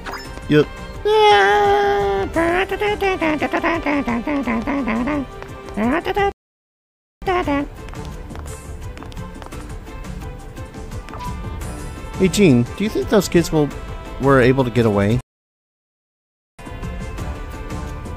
Yep. Hey Gene, do you think those kids will were able to get away?